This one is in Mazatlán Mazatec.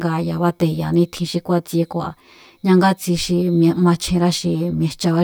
nga ya bóteya̱ní tjin xí kúátsiee kua̱ ñangatsi xi mi̱e̱, machjenrá xi mi̱e̱jchabá